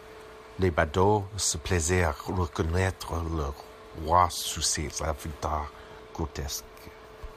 Les badauds se plaisaient à reconnaître leur roi sous ces avatars grotesques.